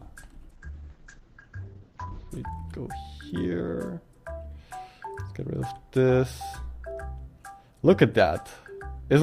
If we go here, let's get rid of this. Look at that. Isn't